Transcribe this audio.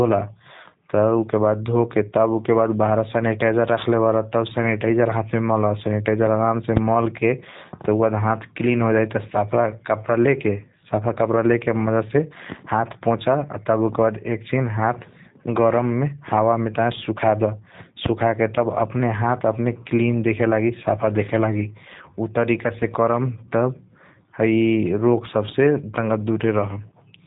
ढोला त उहके बाद बाहर सनेटाइज़ेर रखले बार त सनीटाइज़ेर हाथ मे मला सनीटाइज़ेर आराम से मल के तब उके बाद हाथ क्लीन होइजै त । साफ कपड़ा ले के मज़ा से हाथ पोष तब एक्सिन हाथ गरम हवा मे सुख दा सुख के तब आपण हाथ पाने क्लीन देखे लागि साफ देखे लगी । उ तरीका से कर्म त है रोग सब से दुरे रहम ।